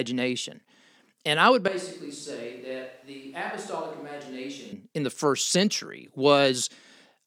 imagination? And I would basically say that the apostolic imagination in the first century was